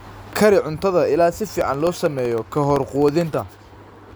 Kari cuntada ilaa si fiican loo sameeyo ka hor quudinta.